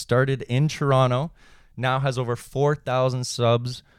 started in Toronto, now has over 4,000 subs,